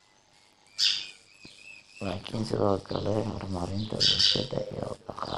laakiin sidoo kale horumarinta bulshada iyo dhaqaalaha